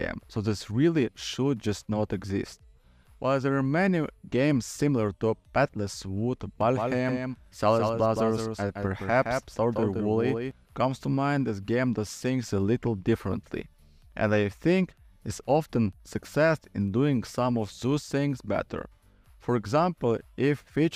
game, so this really should just not exist. While there are many games similar to Pathless Wood, Valheim, Salas Blazers, and perhaps Thorder Woolly, comes to mind this game does things a little differently, and I think is often success in doing some of those things better. For example, if feature